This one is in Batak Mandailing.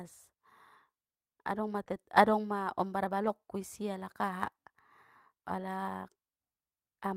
adongma tetang, adong ma ombar balokku isi alak aha, alak,